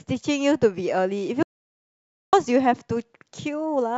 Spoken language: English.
teaching you to be early if you course you have to queue